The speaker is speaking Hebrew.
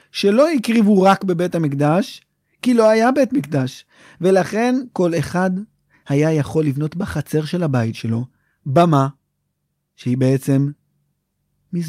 שלא הקריבו רק בבית המקדש, כי לא היה בית מקדש, ולכן כל אחד היה יכול לבנות בחצר של הבית שלו במה, שהיא בעצם